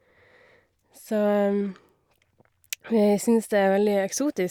Så vi syns det er veldig eksotisk.